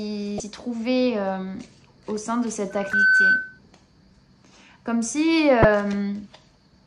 trouver euh, au sein de cette activité. Comme si euh,